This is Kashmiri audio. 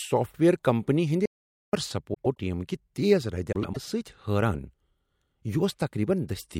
سافٹ وییر کمپنی ہنٛدِ سپورٹ ٹیم کہ تیز ردعمل سۭتۍ حٲران ۔ یہ اوس تقریبا دستی!